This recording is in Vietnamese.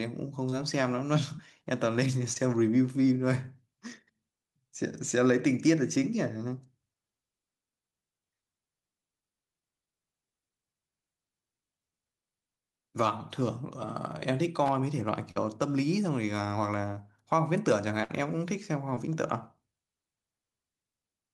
em cũng không dám xem lắm đâu em toàn lên xem review phim thôi sẽ, sẽ lấy tình tiết là chính nhỉ vâng thường ờ, em thích coi mấy thể loại kiểu tâm lý xong rồi là, hoặc là khoa học viễn tưởng chẳng hạn em cũng thích xem khoa học viễn tưởng